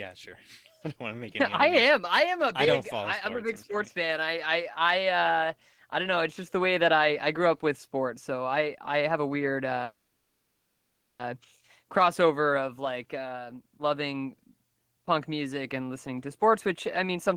yeah sure. I don't want to make any. I am. I am a big. I don't follow sports, I, am a big sports I'm fan. I I I uh I don't know. It's just the way that I I grew up with sports. So I I have a weird uh crossover of like uh, loving punk music and listening to sports, which I mean